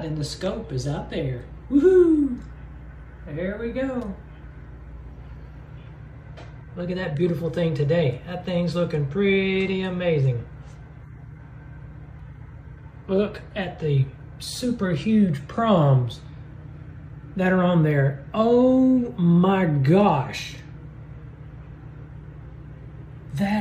and the scope is out there. Woohoo! There we go. Look at that beautiful thing today. That thing's looking pretty amazing. Look at the super huge proms that are on there. Oh my gosh. That